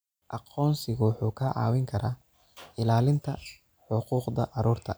Aqoonsigu wuxuu kaa caawin karaa ilaalinta xuquuqda carruurta.